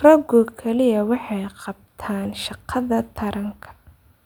Raggu kaliya waxay qabtaan shaqada taranka.